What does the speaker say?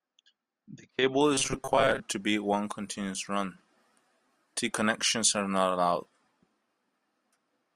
The cable is required to be one continuous run; T-connections are not allowed.